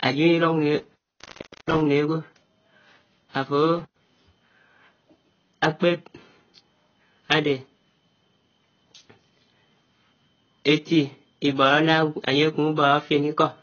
áyid itòng, yè, mè ágwò àfò ákpèb ádè ti’bóró. ná ányè ákpu-bóró fién ikó,